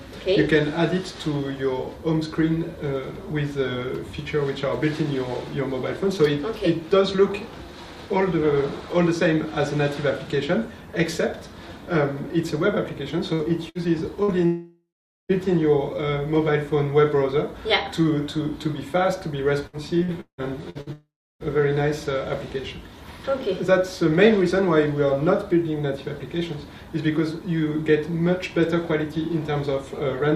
Okay. You can add it to your home screen uh, with a uh, features which are built in your, your mobile phone. So it, okay. it does look all the, all the same as a native application, except um, it's a web application, so it uses all the built in your uh, mobile phone web browser yeah. to, to, to be fast, to be responsive, and, and to a very nice uh, application. Okay. That's the main reason why we are not building native applications, is because you get much better quality in terms of uh,